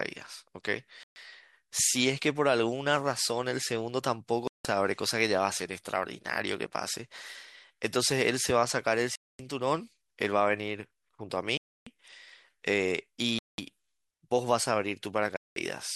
paracaídas, ¿ok? Si es que por alguna razón el segundo tampoco se abre, cosa que ya va a ser extraordinario que pase entonces él se va a sacar el cinturón, él va a venir junto a mí eh, y vos vas a abrir tu paracaídas.